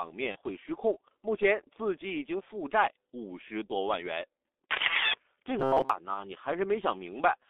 面会失控。目前自己已经负债五十多万元。这个老板呢，你还是没想明白。